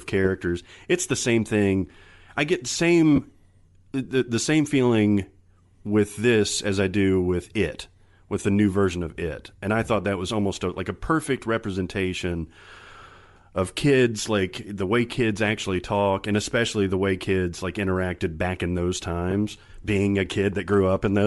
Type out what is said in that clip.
of characters. It's the same thing. I get the same the, the same feeling with this as I do with it, with the new version of it. And I thought that was almost a, like a perfect representation of kids, like the way kids actually talk, and especially the way kids like interacted back in those times. Being a kid that grew up in those